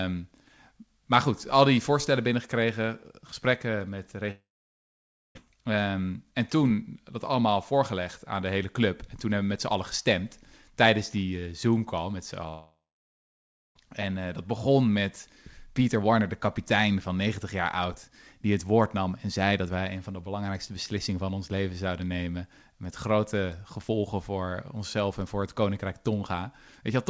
maar goed, al die voorstellen binnengekregen, gesprekken met Ehm, en toen dat allemaal voorgelegd aan de hele club. En toen hebben we met z'n allen gestemd tijdens die eh, Zoom-call met z'n allen. En eh, dat begon met Peter Warner, de kapitein van 90 jaar oud, die het woord nam en zei dat wij een van de belangrijkste beslissingen van ons leven zouden nemen. Met grote gevolgen voor onszelf en voor het Koninkrijk Tonga. Weet je,